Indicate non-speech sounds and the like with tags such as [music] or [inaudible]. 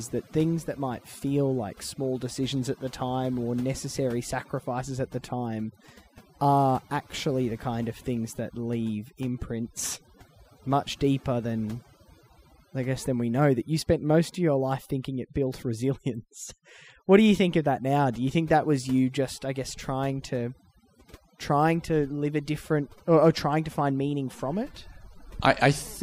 that things that might feel like small decisions at the time or necessary sacrifices at the time are actually the kind of things that leave imprints much deeper than I guess than we know that you spent most of your life thinking it built [laughs] resilience. what do you think of that now? Do you think that was you just I guess trying to trying to live a different or, or trying to find meaning from it? I, I